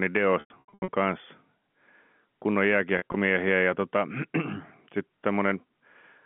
Deos on kanssa kunnon jääkiekkomiehiä ja tota, sitten tämmöinen